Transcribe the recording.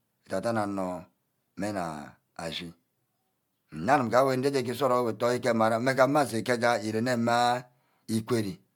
edun-dan onor mme nna ashi, nne anim nge wey ndiki sorock toy ke mmara mme ke ama nse irene-mma iquere